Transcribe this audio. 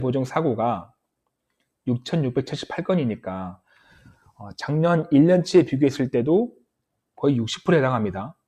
보증 사고가 6,678건이니까 어, 작년 1년치에 비교했을 때도 거의 60%에 해당합니다.